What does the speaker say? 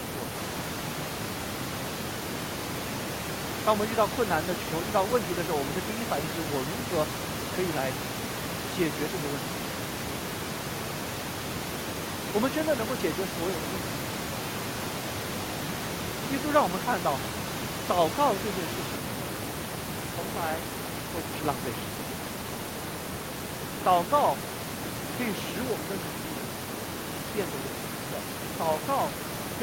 做什么。当我们遇到困难的时候，遇到问题的时候，我们的第一反应是我如何可以来解决这个问题？我们真的能够解决所有的问题吗？耶稣让我们看到，祷告这件事情，从来都不是浪费时间。祷告可以使我们的努力变得有成效，祷告可